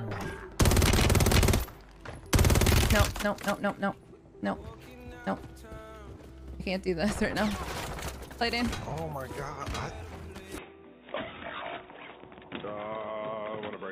No, no, no, no, no, no, no. I can't do this right now. Light in. Oh my god. I... Uh, I want to break